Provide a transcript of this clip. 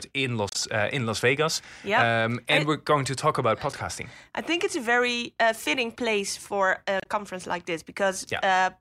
in Los uh, in Las Vegas. Yeah, um, and we're going to talk about podcasting. I think it's a very uh, fitting place for a conference like this because yeah.